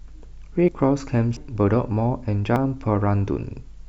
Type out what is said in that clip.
Red Cross Campsite Bedok Mall and Jalan Peradun